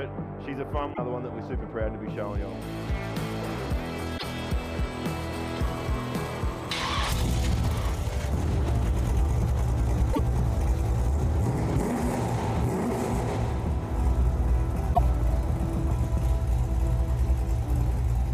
it. She's a fun another one that we're super proud to be showing off.